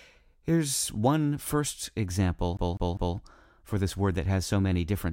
Here's one first example for this word that has so many different